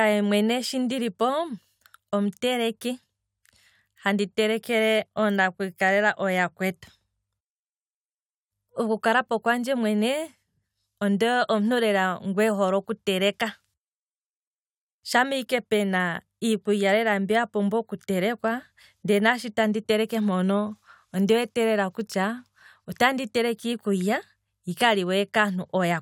ngaye mwene shi ndilipo, omuteleki, handi telekele oonakwiikalela oyaa kwetu, oku kalapo kwandje mwene, omuntu lela nguu ehole oku teleka, shampa ike pena iikulya ya gwana lela mbi yitshi oku telekwa, nena naashi tandi teleke onduuvite ike lela nawa kutya, otandi teleke iikulya yika liwe kaantu